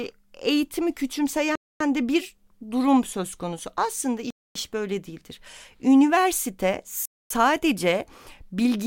eğitimi küçümseyen de bir durum söz konusu. Aslında iş böyle değildir. Üniversite sadece bilginin